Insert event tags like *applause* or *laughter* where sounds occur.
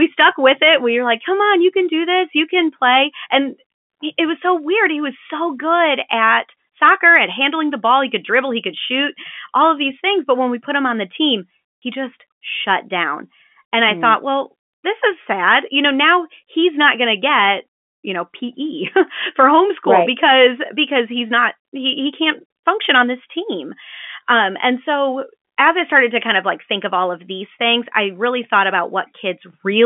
we stuck with it. We were like, come on, you can do this, you can play. And it was so weird. He was so good at soccer, at handling the ball. He could dribble, he could shoot, all of these things. But when we put him on the team, he just shut down. And I mm. thought, well, this is sad. You know, now he's not going to get, you know, PE *laughs* for homeschool right. because because he's not he he can't function on this team. Um and so as I started to kind of like think of all of these things, I really thought about what kids really